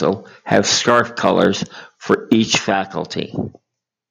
have scarf colors for each faculty.